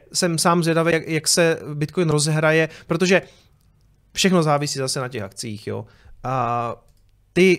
jsem sám zvědavý, jak, jak se Bitcoin rozehraje, protože všechno závisí zase na těch akcích. Jo. A ty